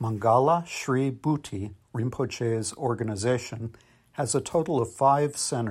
Mangala Shri Bhuti, Rinpoche's organization, has a total of five centers.